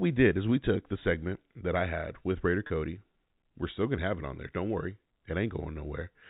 we did is we took the segment that I had with Raider Cody. We're still going to have it on there. Don't worry. It ain't going nowhere.